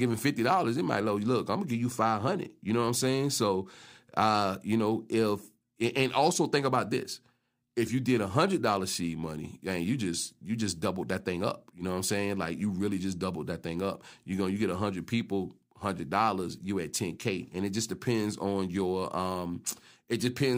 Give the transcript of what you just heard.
giving fifty dollars, it might look. look, I'm gonna give you five hundred. You know what I'm saying? So uh, you know, if and also think about this. If you did a hundred dollar seed money and you just you just doubled that thing up, you know what I'm saying? Like you really just doubled that thing up. You gonna you get a hundred people hundred dollars, you at ten k, and it just depends on your um, it depends